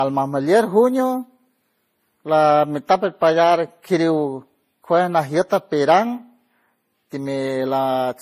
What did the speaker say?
alma muelier junio laa mi ta preparar kiriw kuej najiet ajta pirang timi la